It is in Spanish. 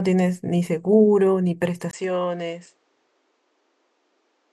tienes ni seguro, ni prestaciones.